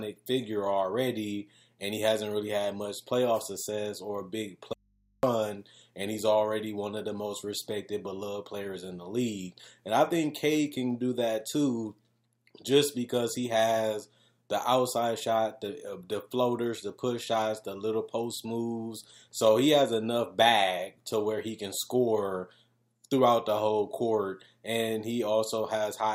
figure already and he hasn't really had much playoff success or a big playoff run, and he's already one of the most respected, beloved players in the league. And I think Cade can do that too just because he has the outside shot, the uh, the floaters, the push shots, the little post moves. So he has enough bag to where he can score throughout the whole court and he also has